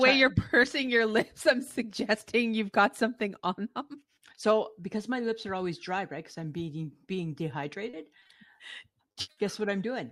way trying. you're pursing your lips, I'm suggesting you've got something on them. So, because my lips are always dry, right? Because I'm being being dehydrated. guess what I'm doing?